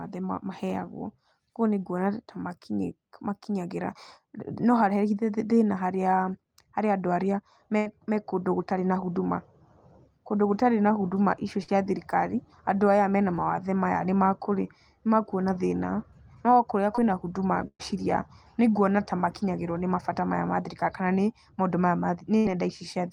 maheagwo, kuũguo nĩ nguona ta makinyagĩra. No thĩna harĩ andũ arĩa me kũndũ gũtarĩ na Huduma, kũndũ gũtari na Huduma ici cia thirikari, andũ aya me na mawathe maya nĩ mekuona thĩna no kũria kwĩna Huduma ngwĩciria, nĩ nguona ta makinyagĩrwo nĩ mabata maya ma thirikari kana nĩ maũndũ maya ma thikirikari nĩ nenda ici cia